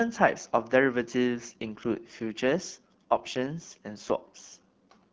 types of derivatives include futures options and swaps